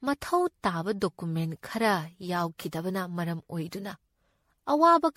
ꯃꯊꯧ ꯇꯥꯕ ꯗꯣꯀꯨꯃꯦꯟꯠ ꯈꯔ ꯌꯥꯎꯈꯤꯗꯕꯅ ꯃꯔꯝ ꯑꯣꯏꯗꯨꯅ ꯑꯋꯥꯕ